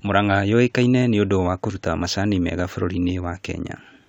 Mũrang'a yũĩkaine nĩũndũ wa kũruta macani mega bũrũri wa kenya